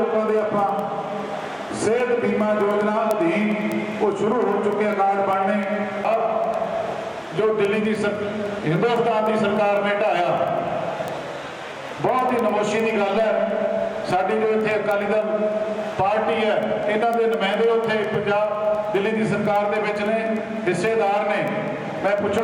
ਲੋਕਾਂ ਦੇ ਆਪਾਂ ਸਿਹਤ ਬੀਮਾ ਯੋਜਨਾ ਅਧੀਨ ਉਹ ਸ਼ੁਰੂ ਹੋ ਚੁੱਕੇ ਕਾਰਡ ਬਣਨੇ ਅਬ ਜੋ ਦਿੱਲੀ ਦੀ ਹਿੰਦੁਸਤਾਨ ਦੀ ਸਰਕਾਰ ਨੇ ਢਾਇਆ ਬਹੁਤ ਹੀ ਨਮੋਸ਼ੀ ਦੀ ਗੱਲ ਹੈ ਸਾਡੀ ਜੋ ਇੱਥੇ ਅਕਾਲੀ ਦਲ ਪਾਰਟੀ ਹੈ ਇਹਨਾਂ ਦੇ ਨੁਮਾਇੰਦੇ ਉੱਥੇ ਪੰਜਾਬ ਦਿੱਲੀ ਦੀ ਸਰਕਾਰ ਦੇ ਵਿੱਚ ਨੇ ਹਿੱਸੇਦਾਰ ਨੇ ਮੈਂ ਪੁੱਛਣਾ